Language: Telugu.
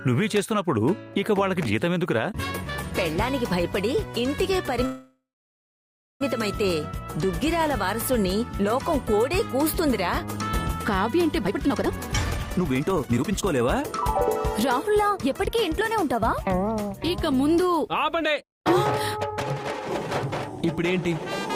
నువ్వే చేస్తున్నప్పుడు ఇక వాళ్ళకి జీతం ఎందుకురా పెళ్ళానికి భయపడి ఇంటికే పరిమితమైతే దుగ్గిరాల వారసుణ్ణి లోకం కోడే కూస్తుందిరా కావ్యంటే అంటే భయపడుతున్నావు కదా నువ్వేంటో నిరూపించుకోలేవా రాహుల్లా ఎప్పటికీ ఇంట్లోనే ఉంటావా ఇక ముందు ఇప్పుడేంటి